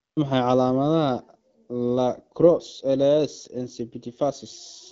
Waa maxay calaamadaha La Crosse (LAC) encephalitis?